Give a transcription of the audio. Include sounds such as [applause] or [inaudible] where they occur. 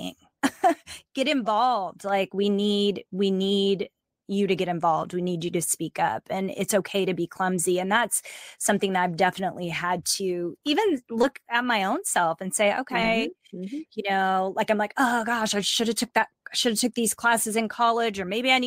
[laughs] get involved. Like we need we need you to get involved. We need you to speak up. And it's okay to be clumsy. And that's something that I've definitely had to even look at my own self and say, okay, mm-hmm, mm-hmm. you know, like I'm like, oh gosh, I should have took that should have took these classes in college or maybe I need